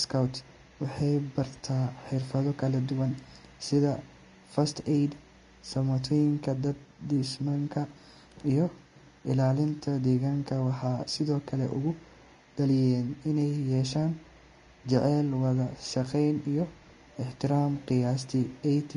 waxey bartaan xirfado kala duwan sida gargaarka dadka [first Aid] iyo ilaalinta degaanka waxaa sido kale lagu barbaariya iney yeeshaan ixtiraam wada shaqeyn . 80%